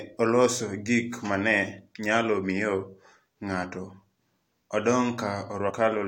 oloso gik ma ne nyalo miyo ng'ato odong' ka orwako